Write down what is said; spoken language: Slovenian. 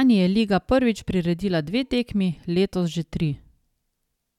Lani je liga prvič priredila dve tekmi, letos že tri.